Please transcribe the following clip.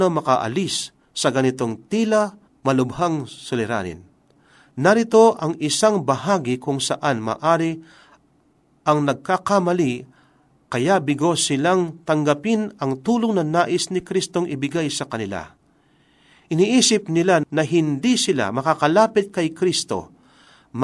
makaalis sa ganitong tila malubhang suliranin. Narito ang isang bahagi kung saan maari ang nagkakamali kaya bigo silang tanggapin ang tulong na nais ni Kristong ibigay sa kanila. Iniisip nila na hindi sila makakalapit kay Kristo,